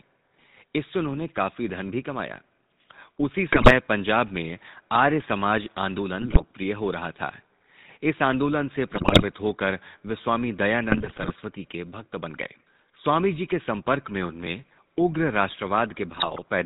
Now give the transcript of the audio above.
इससे उन्होंने काफ़ी धन भी कमाया उसी समय पंजाब में आर्य समाज आंदोलन लोकप्रिय हो रहा था इस आंदोलन से प्रभावित होकर वे स्वामी दयानंद सरस्वती के भक्त बन गए स्वामी जी के संपर्क में उनमें उग्र राष्ट्रवाद के भाव पैदा